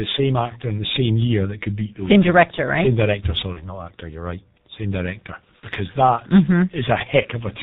the same actor in the same year that could beat those. Same two. director, right? Same director. Sorry, not actor. You're right. Same director. Because that mm-hmm. is a heck of a